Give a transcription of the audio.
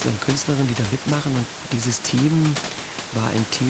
und Künstlerinnen, die da mitmachen. Und dieses Team war ein Team